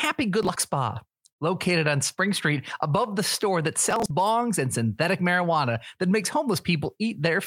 Happy Good Luck Spa, located on Spring Street above the store that sells bongs and synthetic marijuana that makes homeless people eat their